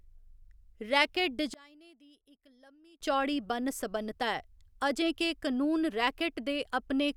racket डिजाइनें दी इक लम्मी चौड़ी बन्न सबन्नता ऐ, अजें के कनून रैकेट दे अपने